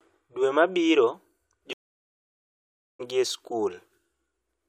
dwe mabiro, gwengi e school.